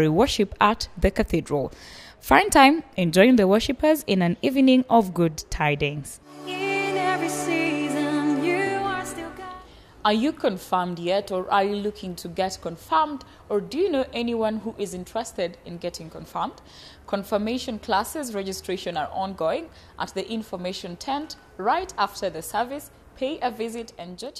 worship at the cathedral. Find time enjoying the worshippers in an evening of good tidings. Are you confirmed yet or are you looking to get confirmed or do you know anyone who is interested in getting confirmed? Confirmation classes registration are ongoing at the information tent right after the service. Pay a visit and jot